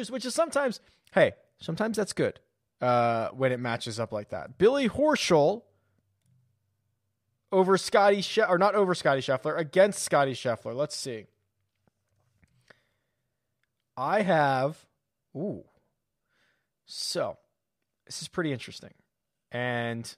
which is sometimes, hey, sometimes that's good uh, when it matches up like that. Billy Horschel over Scotty, she- or not over Scotty Scheffler, against Scotty Scheffler. Let's see. I have, ooh, so this is pretty interesting. And